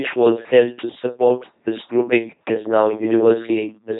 which was held to support this grouping is now universally